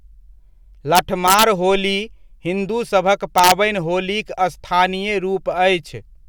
लठमार होली हिन्दूसभक पाबनि होलीक स्थानीय रूप अछि।